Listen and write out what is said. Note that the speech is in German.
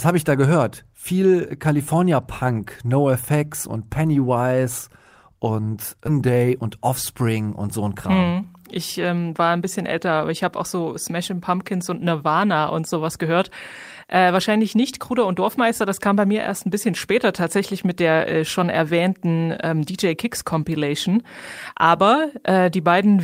habe ich da gehört? Viel California Punk, No Effects und Pennywise und äh, Green Day und Offspring und so ein Kram. Mhm. Ich ähm, war ein bisschen älter, aber ich habe auch so Smashing Pumpkins und Nirvana und sowas gehört. Äh, wahrscheinlich nicht Kruder und Dorfmeister, das kam bei mir erst ein bisschen später tatsächlich mit der äh, schon erwähnten ähm, DJ Kicks Compilation. Aber äh, die beiden